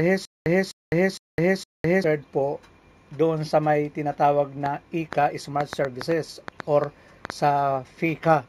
mag-registered po doon sa may tinatawag na ICA Smart Services or sa FICA,